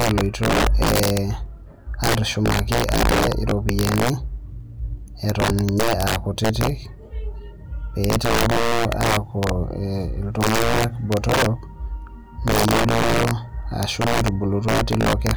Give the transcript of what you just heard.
metayioloito atushumaki ate iropiyiani, eton iye akutitik, pee teneponu aku iltung'anak botorok, neyiolo ashu netubulutua tilo